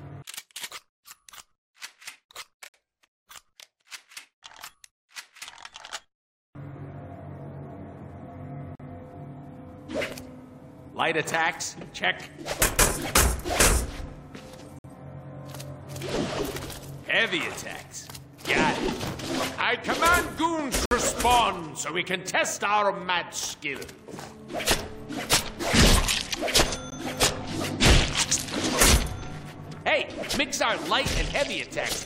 Light attacks, check. Heavy attacks, got it. I command goons to spawn so we can test our mad skills. Hey, mix our light and heavy attacks